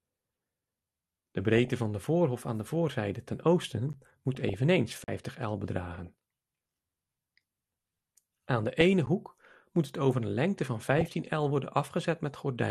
De breedte van de voorhof aan de voorzijde ten oosten moet eveneens 50 el bedragen. Aan de ene hoek moet het over een lengte van 15 l worden afgezet met